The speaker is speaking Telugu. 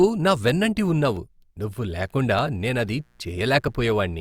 నా వెన్నంటి ఉన్నావు! నువ్వు లేకుండా నేనది చేయలేకపోయేవాడిని.